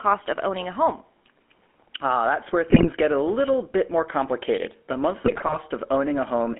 cost of owning a home? Ah, that's where things get a little bit more complicated. The monthly cost of owning a home